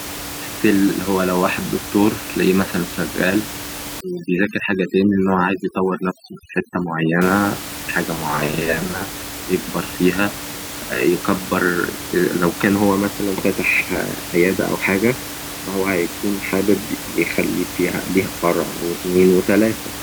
ستيل هو لو واحد دكتور هتلاقيه مثلا شغال وبيذاكر حاجة تاني إن هو عايز يطور نفسه في حتة معينة حاجة معينة يكبر فيها يكبر لو كان هو مثلا فتح عيادة أو حاجة فهو هيكون حابب يخلي فيها ليها فرع واتنين وتلاتة